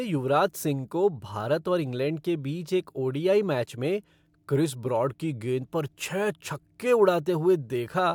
युवराज सिंह को भारत और इंग्लैंड के बीच एक ओ.डी.आई. मैच में क्रिस ब्रॉड की गेंद पर छह छक्के उड़ाते हुए देखा